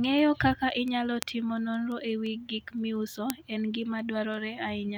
Ng'eyo kaka inyalo timo nonro e wi gik miuso en gima dwarore ahinya.